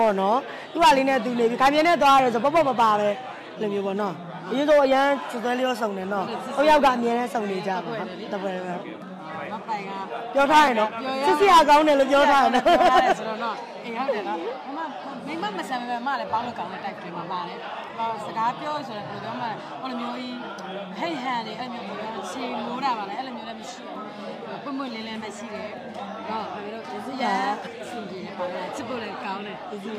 ေါ့နော်သူကလေနဲ့သူနေပြီခမဲနဲ့သွားရတယ်ဆိုပေါ့ပေါ့ပါပါပဲလိုမျိုးပေါ့နော်အရင်တော့အရန်စွဲလျောဆုံတယ်နော်ဟိုရောက်ကအမြဲတမ်းဆုံနေကြပါတော့တပည့်ပဲမပိုင်ကပြောထားရင်တော့စစ်စစ်အကောင်းတယ်လို့ပြောထားရင်တော့ဆိုတော့တော့အေးဟုတ်တယ်နော်အမမိမမဆန်ပဲမလည်းပေါင်းလို့ကောင်းတဲ့ type တွေမှာပါတယ်ဟောစကားပြောဆိုတော့ဘယ်လိုပြောမှလဲဟိုလိုမျိုးကြီးဟိတ်ဟန်နေအဲ့လိုမျိုးပြောချေမိုးတာပါလေအဲ့လိုမျိုးလည်းမရှိဘူးပွင့်ပွင့်လင်းလင်းပဲရှိတယ်တော့ဘာလို့စစ်စစ်ရအဆင်ပြေနေပါလားချစ်ဖို့လည်းကောင်းတယ်စစ်စစ်